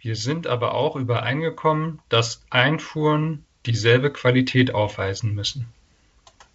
Wir sind aber auch übereingekommen, dass Einfuhren dieselbe Qualität aufweisen müssen.